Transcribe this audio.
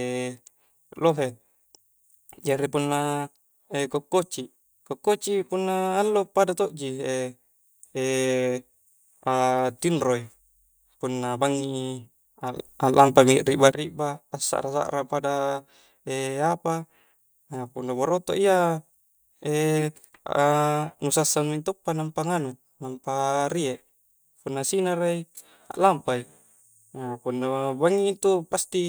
lohe, jari punna kokkoci, kokkoci punna allo pada todo ji a tinroi punna bangngi i lampami akrikbak rikbak assakra sakra pada apa, punna burotok ia a nu sassang mintodo pa nampa riek, punna sinarai aklampai, punna bangngi intu pasti